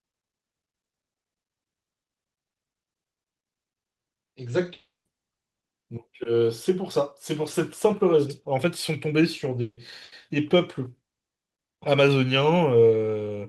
Exactement. Donc euh, c'est pour ça, c'est pour cette simple raison. En fait, ils sont tombés sur des, des peuples amazonien euh,